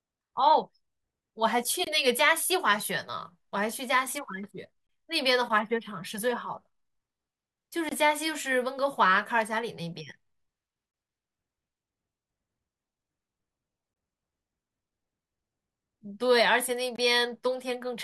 哦，我还去那个加西滑雪呢，我还去加西滑雪，那边的滑雪场是最好的，就是加西就是温哥华、卡尔加里那边，对，而且那边冬天更